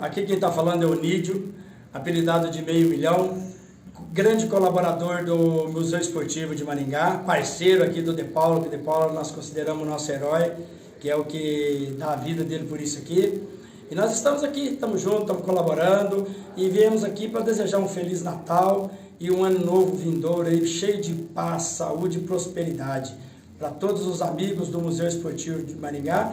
aqui quem está falando é o Nídio, apelidado de Meio Milhão, grande colaborador do Museu Esportivo de Maringá, parceiro aqui do De Paulo, que De Paulo nós consideramos nosso herói, que é o que dá a vida dele por isso aqui. E nós estamos aqui, estamos juntos, estamos colaborando e viemos aqui para desejar um Feliz Natal e um ano novo vindouro cheio de paz, saúde e prosperidade para todos os amigos do Museu Esportivo de Maringá